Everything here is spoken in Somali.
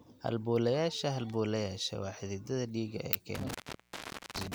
Halbowlayaasha halbowlayaasha waa xididdada dhiigga ee keena ogsijiinta